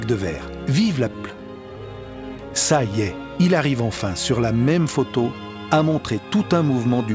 de verre, vive la souple. Ça y est, il arrive enfin sur la même photo à montrer tout un mouvement du